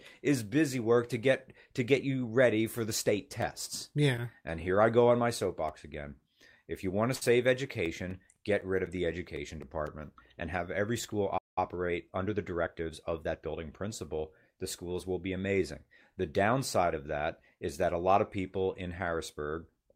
is busy work to get to get you ready for the state tests. Yeah. And here I go on my soapbox again. If you want to save education, get rid of the education department and have every school operate under the directives of that building principal. The schools will be amazing. The downside of that is that a lot of people in Harrisburg